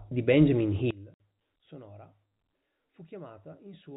di Benjamín Hill, Sonora, fu chiamata in suo